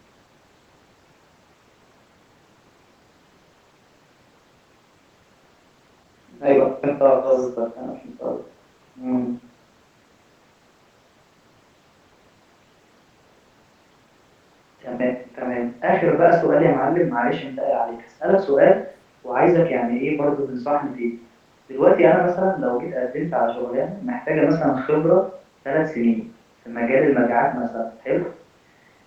ايوه فهمت قصدك انا فهمت قصدك امم تمام تمام اخر بقى سؤال يا معلم معلش انتقل عليك هسألك سؤال وعايزك يعني ايه برضو تنصحني فيه دلوقتي انا مثلا لو جيت قدمت على شغلانه محتاجه مثلا خبره ثلاث سنين في مجال المبيعات مثلا حلو